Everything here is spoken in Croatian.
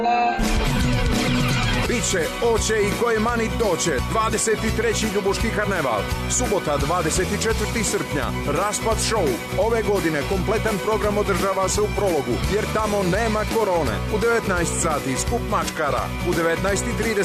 Biće oće i koje mani toće 23. Ljubuški karneval Subota 24. srpnja Raspad show Ove godine kompletan program održava se u prologu Jer tamo nema korone U 19 sati skup mačkara U 19.30